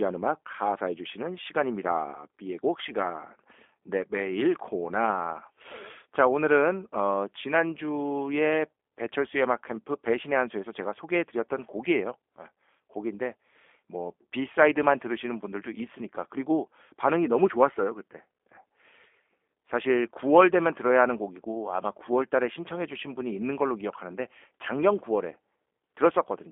음악 가사해 주시는 시간입니다. 삐의 곡 시간. 네, 매일 코나. 자, 오늘은 어, 지난주에 배철수의 음악 캠프 배신의 한수에서 제가 소개해 드렸던 곡이에요. 아, 곡인데 뭐 비사이드만 들으시는 분들도 있으니까. 그리고 반응이 너무 좋았어요, 그때. 예. 사실 9월 되면 들어야 하는 곡이고 아마 9월 달에 신청해 주신 분이 있는 걸로 기억하는데 작년 9월에 들었었거든요.